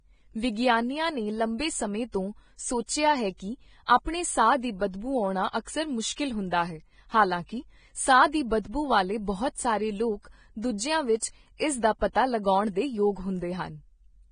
ਵਿਗਿਆਨੀਆਂ ਨੇ ਲੰਬੇ ਸਮੇਂ ਤੋਂ ਸੋਚਿਆ ਹੈ ਕੀ ਆਪਣੇ ਸਾਹ ਦੀ ਬਦਬੂ ਆਉਣਾ ਅਕਸਰ ਮੁਸ਼ਕਿਲ ਹੁੰਦਾ ਹੈ, ਹਾਲਾਂਕਿ ਸਾਹ ਦੀ ਬਦਬੂ ਵਾਲੇ ਬਹੁਤ ਸਾਰੇ ਲੋਕ ਦੂਜਿਆਂ ਵਿੱਚ ਇਸ ਦਾ ਪਤਾ ਲਗਾਉਣ ਦੇ ਯੋਗ ਹੁੰਦੇ ਹਨ।